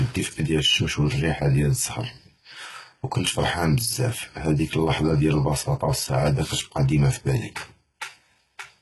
בְּדַףְּאָא דִיָּאל אֶל-שַּׁמְש וְאֶל-רִיחַא דִיָּאל אֶל-זַהַר, וְכַּנִּתְפַרְחָאן בְּזַבַּא. הַדָּאק אֶל-לַחְצָה דִיָּאל אֶל-בְּסַاطָה וְאֶל-סַעָאדָה כַּתַּבְקִּי דִימָא פִי-בָּאלִי.